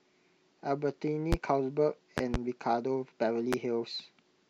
Albertini Carlsberg and Ricardo Beverly Hills